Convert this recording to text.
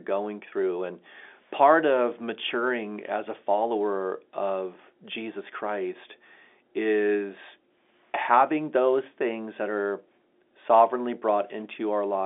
going through. And part of maturing as a follower of Jesus Christ is having those things that are sovereignly brought into our